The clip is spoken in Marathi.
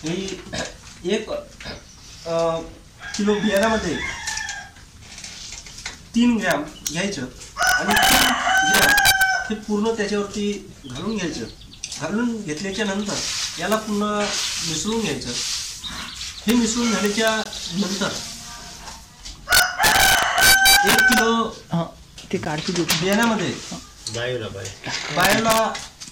ही एक किलो बियाणामध्ये तीन ग्रॅम घ्यायचं आणि तीन ग्रॅम हे पूर्ण त्याच्यावरती घालून घ्यायचं घालून घेतल्याच्या नंतर याला पुन्हा मिसळून घ्यायचं हे मिसळून झाल्याच्या नंतर एक किलो ते काढते बियाण्यामध्ये बायोला बायोला